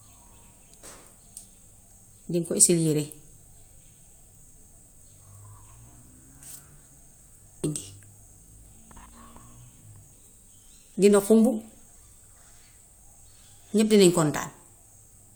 diŋ ko isil yëre indi. Dina xumbu, ñépp dinañ kontaan.